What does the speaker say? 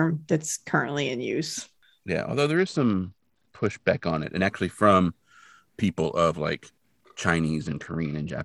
that's currently in use yeah although there is some pushback on it and actually from people of like chinese and korean and